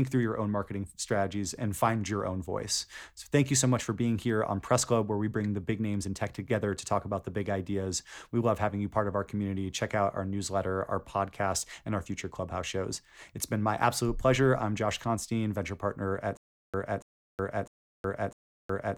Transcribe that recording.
through your own marketing strategies and find your own voice. So thank you so much for being here on Press Club, where we bring the big names in tech together to talk about the big ideas. We love having you part of our community. Check out our newsletter, our podcast, and our future Clubhouse shows. It's been my absolute pleasure. I'm Josh Constine, venture partner at